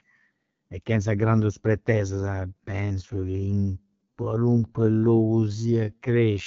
e chenza grandu pretesas pentzu chi in qualunque logu siat